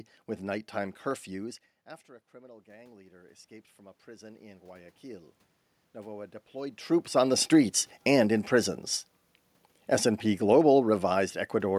with nighttime curfews after a criminal gang leader escaped from a prison in Guayaquil. Noboa deployed troops on the streets and in prisons. S&P Global revised Ecuador's